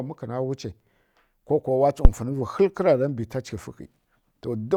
mǝkǝnǝ wuci ko wa tsu funǝvǝ hyilikǝ tari mbǝ kǝla cighǝfǝ hyi to dim